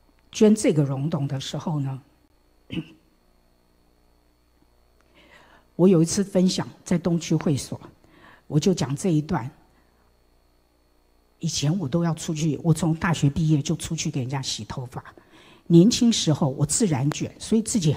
捐这个溶洞的时候呢，我有一次分享在东区会所，我就讲这一段。以前我都要出去，我从大学毕业就出去给人家洗头发。年轻时候我自然卷，所以自己